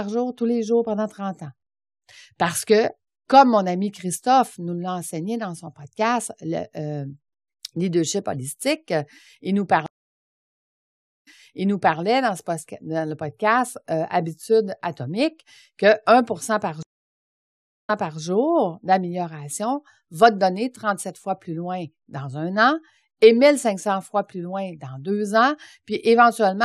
jour, tous les jours pendant 30 ans. Parce que, comme mon ami Christophe nous l'a enseigné dans son podcast, le, euh, leadership holistique. Euh, il nous parlait dans, le podcast euh, Habitudes atomiques que 1 par jour d'amélioration va te donner 37 fois plus loin dans un an et 1500 fois plus loin dans deux ans, puis éventuellement,